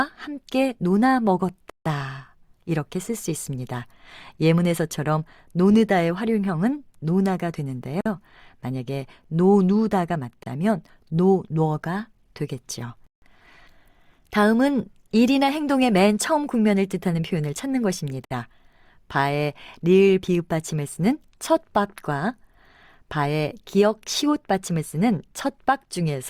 함께 노나 먹었다. 이렇게 쓸 수 있습니다. 예문에서처럼 노느다의 활용형은 노나가 되는데요. 만약에 노누다가 맞다면 노노가 되겠죠. 다음은 일이나 행동의 맨 처음 국면을 뜻하는 표현을 찾는 것입니다. 바에 리을 비읍 받침을 쓰는 첫 밥과 바의 기억 시옷 받침을 쓰는 첫 박 중에서